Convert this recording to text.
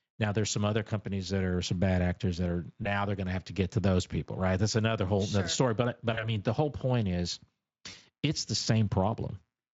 now there's some other companies that are some bad actors that are now they're going to have to get to those people, right? That's another whole sure. another story. But but the whole point is it's the same problem.